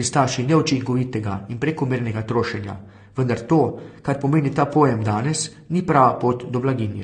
pristaši neučinkovitega in prekomernega trošenja, vendar to, kar pomeni ta pojem danes, ni prava pot do blaginje.